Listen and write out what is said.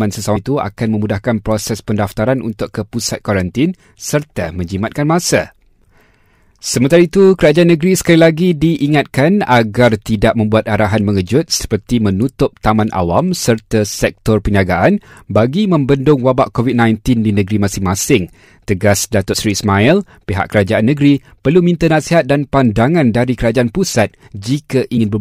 sesawang itu akan memudahkan proses pendaftaran untuk ke pusat karantin serta menjimatkan masa. Sementara itu, kerajaan negeri sekali lagi diingatkan agar tidak membuat arahan mengejut seperti menutup taman awam serta sektor perniagaan bagi membendung wabak COVID-19 di negeri masing-masing. Tegas Datuk Seri Ismail, pihak kerajaan negeri perlu minta nasihat dan pandangan dari kerajaan pusat jika ingin